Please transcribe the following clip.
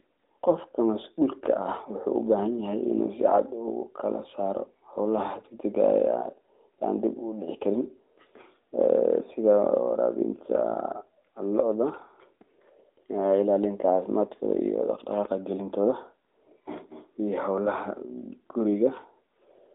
Qofka mas’uulka ah wuxuu u baahan yahay inuu si cad u kala saaro hawlaha degdegga ah ee aan dib u dhici karin sida waraabinta lo’da, ilaalinta caafimaadkooda, iyo daaq gelintooda iyo hawlaha guriga